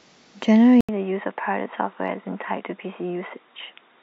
generally the use of pirated software has been tied to P C usage